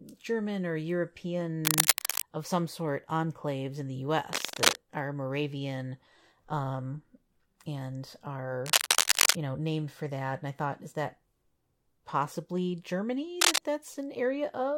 German or European of some sort enclaves in the US that are Moravian um, and are, you know, named for that. And I thought, is that possibly Germany that that's an area of?